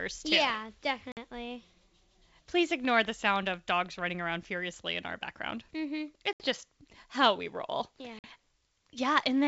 too. Yeah, definitely. Please ignore the sound of dogs running around furiously in our background. Mm-hmm. It's just how we roll. Yeah. Yeah, and